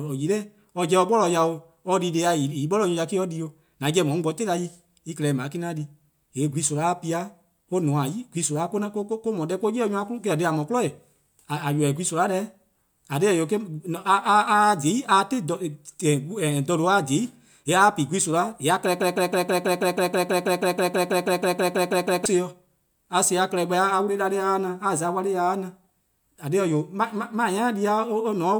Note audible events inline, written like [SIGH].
'o 'o 'yu :daa :or yi-a 'noror', or 'borlor dih 'o, or di deh+-a yih :en 'borlor-a nyor- dih me-: or di 'o, 'de :on 'ye 'on bo 'ti 'da yi, en klehkpeh :dao' me-: 'an di, :yee' gwehn soma'-a pi-a :nmor-' 'yi, gwehn soma [HESITATION] or-: no deh :eh 'yi-dih nyor-a kwli, eh-: :korn dhih :a :mor 'kwi'nehbo [HESITATION] :a :ybeh gwehn soma' deh-', :eh :korn dhih :eh 'wee', [HESITATION] :mor 'a [HESITATION] 'ti dha :due' a :dhie: 'i, :mor a pi gwehn soma' [HESITATION] son ken-dih, a son+-a klehkpeh a wla-ih 'da-dih a na, :a za 'wla+-dih a na, :eh :korn dhih-eh 'wee', 'beheh: 'ni-a di-a :korn 'de nyor